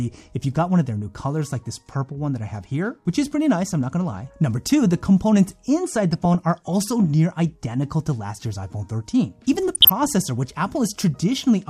be if you got one of their new colors like this purple one that I have here, which is pretty nice, I'm not gonna lie. Number two, the components inside the phone are also near identical to last year's iPhone 13. Even the processor, which Apple has traditionally